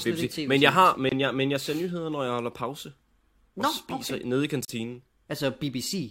BBC. TV men jeg har, men jeg, men jeg ser nyheder, når jeg holder pause. Og Nå, spiser okay. nede i kantinen. Altså BBC,